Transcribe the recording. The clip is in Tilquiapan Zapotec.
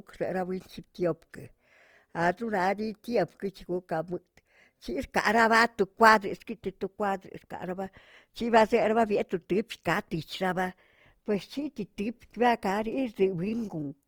rebuichayitio, aturari tiempki gokaꞌbuə chixkarab to kwader kit to kwader karaba chivase babiert to tixpsh akichxa pschitichi bebgakaa dirdii buingon